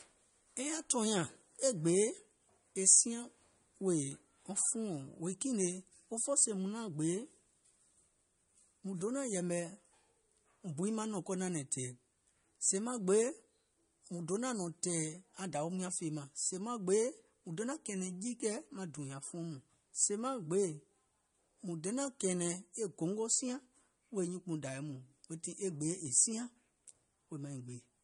È yaȧ tɔ̀ɔ̀nyaȧŋ e gbèe è siaŋ wèè wɔŋ fuɔɔ̀ŋ wèè kiìŋ nèè, òfoo sèè mùŋ naŋ gbeè, mùŋ donȧŋ yɛ̀mɛ muȧŋ bi maŋ nɔ̀ŋ nanɛ̀ŋ tɛ̀ɛ̀, sèè maŋ gbeè, mùŋ donȧŋ nɔ̀ŋ tɛ̀ɛ̀ aŋ dȧwium nyȧŋ fèemȧŋ, sèè maŋ gbeè, mùŋ donȧŋ kɛ̀ɛ̀nɛ̀ŋ jiikɛ̀ɛ maŋ dùùnyȧŋ fuɔŋ mɔɔ̀ŋ, sèè maŋ gbeè mùŋ donȧŋ kɛ̀ɛ̀nɛ̀ŋ e gòngo siaŋ wèè nyuùnkpùuŋ dȧwi mɔɔ̀ŋ, e gbèe è siaŋ wèè maiŋ gbeè.